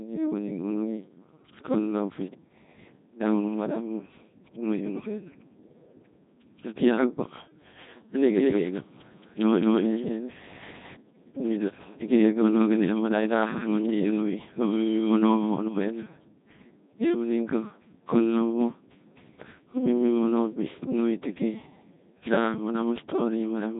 yewoning unui konnopi' raunumararo unui unuhenong impa kiyaku ko eneke ko noo imihenong, imiro tiki heko noki ne'emarai rahahngung yii unui ho mimming monorummo unu henong. Yewoning ko konnomo ho mimming monopi' tiki rahmaramo sitori mararmo